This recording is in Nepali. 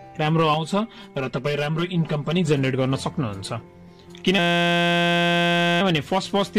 राम्रो आउँछ र तपाईँ राम्रो इन्कम पनि जेनेरेट गर्न सक्नुहुन्छ किनभने फर्स्ट फर्स्टतिर